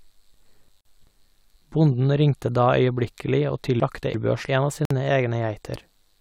Bonden ringte da øyeblikkelig og tilbød å slakte en av sine egne geiter.